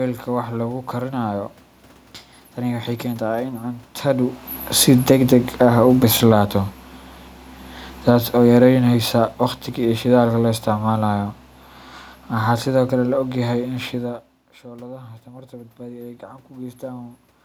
weelka wax lagu karinayo. Tani waxay keentaa in cuntadu si degdeg ah u bislaato, taas oo yareyneysa waqtiga iyo shidaalka la isticmaalayo. Waxaa sidoo kale la ogyahay in shooladaha tamarta badbaadiya ay gacan ka geystaan